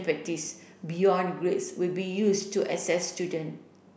practice beyond grades will be used to assess student